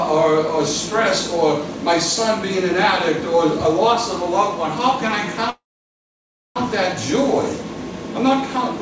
or, or, stress or my son being an addict or a loss of a loved one, how can I count that joy? I'm not count,